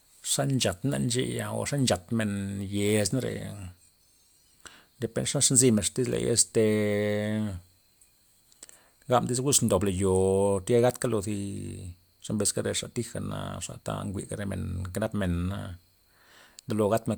xa nchatna ncheya o ze nchatmen yez nare depen ze nzymen ley este, gabmen iz guz ndobla yo' o thi gadkala zi ze beska re xa tijana xata njwi'ga re men nke nap mena, ndablo gatmen